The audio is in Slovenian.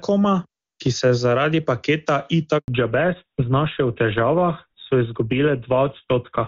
Telekoma, ki se je zaradi paketa Itak Džabest znašel v težavah, so izgubile dva odstotka.